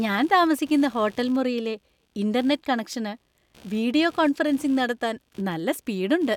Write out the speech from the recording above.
ഞാൻ താമസിക്കുന്ന ഹോട്ടൽ മുറിയിലെ ഇന്‍റർനെറ്റ് കണക്ഷന് വീഡിയോ കോൺഫറൻസിംഗ് നടത്താൻ നല്ല സ്പീഡ് ഉണ്ട്.